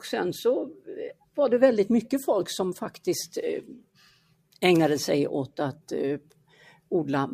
sen så eh, var det väldigt mycket folk som faktiskt eh, ägnade sig åt att eh, odla